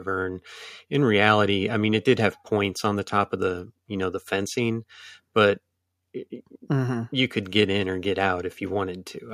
and in reality i mean it did have points on the top of the you know the fencing but mm-hmm. you could get in or get out if you wanted to.